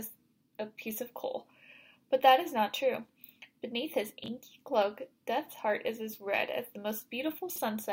as a piece of coal, but that is not true. Beneath his inky cloak, Death's heart is as red as the most beautiful sunset